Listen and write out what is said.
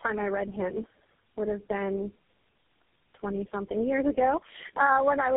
time I read him would have been 20 something years ago uh, when I